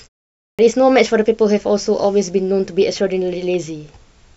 but it is no match for the people have also always been known to beextraordinarilylazy